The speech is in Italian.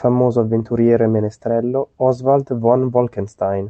famoso avventuriero e menestrello Oswald von Wolkenstein.